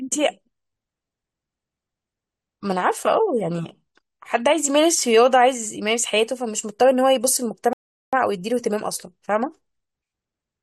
انتي ما انا عارفه اه يعني حد عايز يمارس رياضه عايز يمارس حياته فمش مضطر ان هو يبص للمجتمع او يديله اهتمام اصلا فاهمه